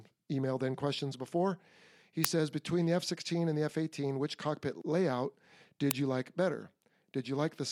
emailed in questions before. He says, Between the F 16 and the F 18, which cockpit layout did you like better? Did you like the